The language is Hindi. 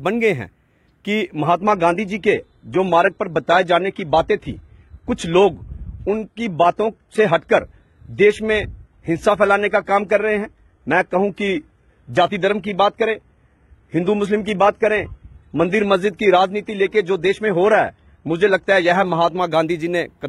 बन गए हैं कि महात्मा गांधी जी के जो मार्ग पर बताए जाने की बातें थी कुछ लोग उनकी बातों से हटकर देश में हिंसा फैलाने का काम कर रहे हैं मैं कहूँ कि जाति धर्म की बात करें हिंदू मुस्लिम की बात करें मंदिर मस्जिद की राजनीति लेके जो देश में हो रहा है मुझे लगता है यह महात्मा गांधी जी ने